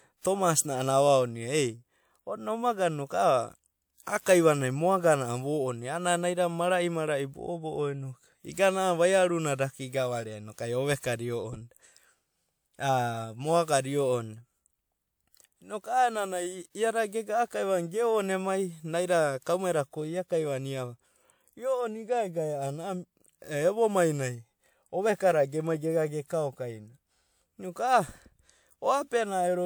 Tomas na a'ana avaonoa e ona omagana inok a'akaiva nai moagana a'ana vo'onia, a'ana naida mara'i mara'i bo'obo'o inok igana a'ana vairuna daka igavaria inokai ovekada io'onida, ah moagada io'onida inok a'aenanai iada gega a'akaivanai geo'ona emai naida kaumai koi iakaivanai iava io'ona igaegae a'ana a'a evomainai ovekada gemai gegana gekaokaina. Inok a'a oape na ero